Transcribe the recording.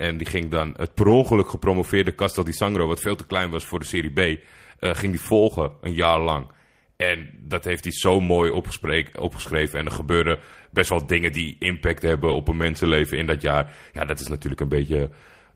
en die ging dan het per ongeluk gepromoveerde Castel di Sangro, wat veel te klein was voor de Serie B, eh, ging die volgen een jaar lang. En dat heeft hij zo mooi opgeschreven. En er gebeuren best wel dingen die impact hebben op een mensenleven in dat jaar. Ja, dat is natuurlijk een beetje